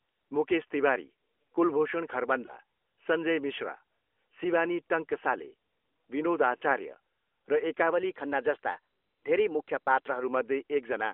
मुकेश तिवारी, कुलभूषण खरबन्दा, सञ्जय मिश्रा, शिवानी टङ्कसाले, विनोद आचार्य र एकावली खन्ना जस्ता धेरै मुख्य पात्रहरूमध्ये एकजना